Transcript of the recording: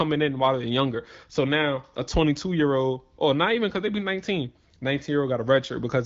coming in while they're younger. So now a 22 year old, or not even because they be 19, 19 year old got a red shirt because